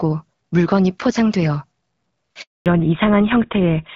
물건이 포장되어 이런 이상한 형태의